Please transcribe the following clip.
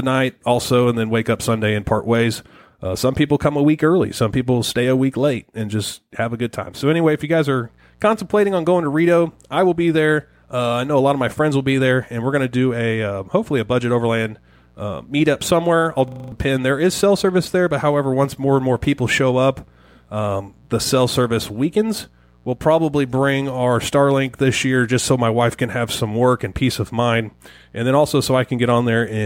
night also, and then wake up Sunday and part ways. Uh, some people come a week early. Some people stay a week late and just have a good time. So anyway, if you guys are contemplating on going to Rito. I will be there. Uh, I know a lot of my friends will be there, and we're going to do a uh, hopefully a budget overland uh, meetup somewhere. I'll pin. There is cell service there, but however, once more and more people show up, um, the cell service weakens. We'll probably bring our Starlink this year just so my wife can have some work and peace of mind. And then also so I can get on there